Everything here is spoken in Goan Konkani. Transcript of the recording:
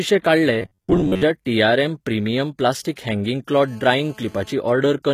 पयशे काडले, पूण म्हज्या TRM. Premium plastic hanging cloth drying क्लिपाची ऑर्डर